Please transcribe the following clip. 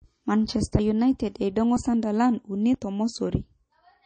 Manchester United eidongo Sunderland (3-0)uni tomosori.